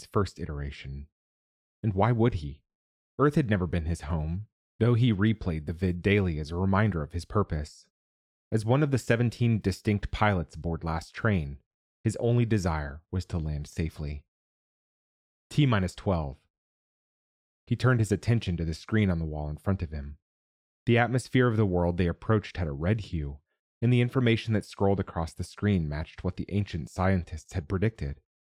first iteration. And why would he? Earth had never been his home, though he replayed the vid daily as a reminder of his purpose. As one of the 17 distinct pilots aboard last train, his only desire was to land safely. T minus 12. He turned his attention to the screen on the wall in front of him. The atmosphere of the world they approached had a red hue, and the information that scrolled across the screen matched what the ancient scientists had predicted.